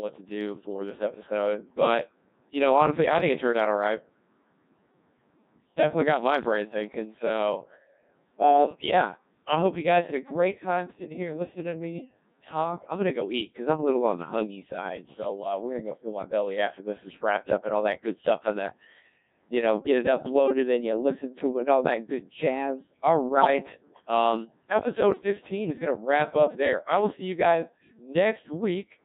what to do for this episode, but you know, honestly, I think it turned out all right. Definitely got my brain thinking. So, um, yeah, I hope you guys had a great time sitting here listening to me talk. I'm gonna go eat because I'm a little on the hungry side. So uh, we're gonna go fill my belly after this is wrapped up and all that good stuff. And a uh, you know, get it uploaded and you listen to it and all that good jazz. All right. Um, episode 15 is going to wrap up there. I will see you guys next week